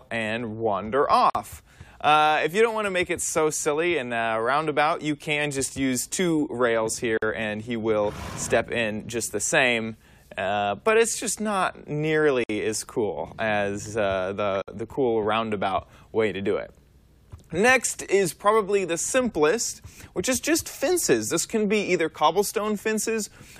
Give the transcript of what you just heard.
and wander off. Uh, if you don't want to make it so silly and uh, roundabout, you can just use two rails here and he will step in just the same. Uh, but it's just not nearly as cool as uh, the, the cool roundabout way to do it. Next is probably the simplest, which is just fences. This can be either cobblestone fences